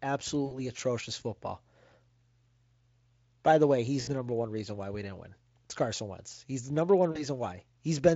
absolutely atrocious football. By the way, he's the number one reason why we didn't win. It's Carson Wentz. He's the number one reason why. He's been